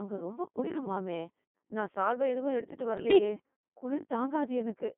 அங்க ரொம்ப குளிருமாமே, நான் சால்வை எதுவும் எடுத்துட்டு வரலையே, குளிர் தாங்காது எனக்கு.